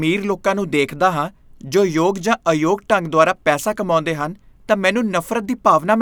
ਅਮੀਰ ਲੋਕਾਂ ਨੂੰ ਦੇਖਦਾ ਹਾਂ ਜੋ ਯੋਗ ਜਾਂ ਅਯੋਗ ਢੰਗ ਦੁਆਰਾ ਪੈਸਾ ਕਮਾਉਂਦੇ ਹਨ, ਤਾਂ ਮੈਨੂੰ ਨਫ਼ਰਤ ਦੀ ਭਾਵਨਾ